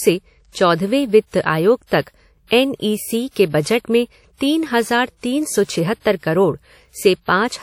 से चौदहवें वित्त आयोग तक एन इ सी के बजट में तीन हज़ार तीन सौ छिहत्तर करोड़ से पाँच